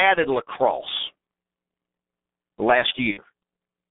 added lacrosse last year.